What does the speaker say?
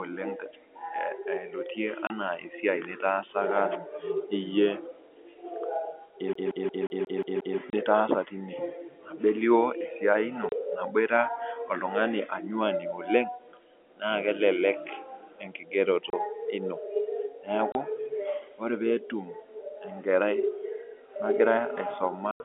oleng elotie enaa esiai nitaasa tine ,emu elio esiai oltungani anyuani oleng naa kelelek enkigereto ilo neeku ore pee etum enkarai naje